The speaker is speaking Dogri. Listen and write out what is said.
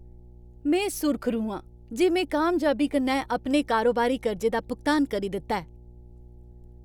में सुरखरू आं जे में कामयाबी कन्नै अपने कारोबारी कर्जे दा भुगतान करी दित्ता ऐ।